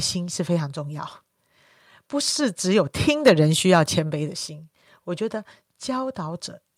心是非常重要。不是只有听的人需要谦卑的心，我觉得教导者